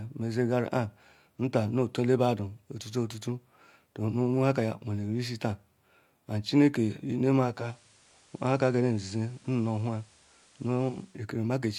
me kane ntaa me otu elebadu otu-olu nu ohu nu nhaka weru isi ntaa ma chineke yunu ma aka kpo nhake ya ne ezizie nunowhue nu nkerama ke